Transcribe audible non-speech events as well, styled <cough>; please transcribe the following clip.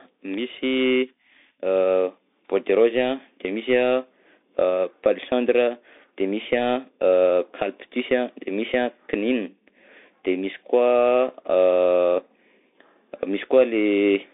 misy a bois de rose an de misy an <hesitation> palissandre, de misy an <hesitation> an calptus an, <hesitation> de misy an kininina, de misy koa an <hesitation> an <hesitation> misy koa le